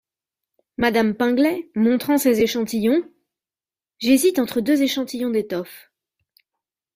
Madame Pinglet , montrant ses échantillons. — J’hésite entre deux échantillons d’étoffes !